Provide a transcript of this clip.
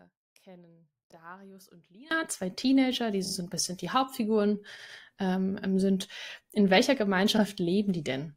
kennen Darius und Lina, zwei Teenager, die so ein bisschen die Hauptfiguren ähm, ähm sind. In welcher Gemeinschaft leben die denn?